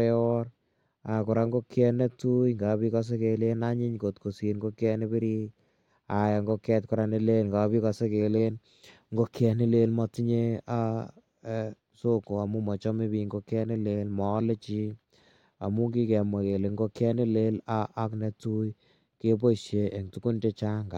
or. Kora ngokiet ne tu ngap ikase kelen anyiny kosir ngokiet ne pirir. Aya ngokiet kora ne lel, ngap ikase kora kelen ngokiet ne lel ko ma tinye soko amu ma chame piik ngokiet ne lel, maale chi amun kikemwa kele ngokiet ne lel ak netui kepaishe eng' tugun che chang'.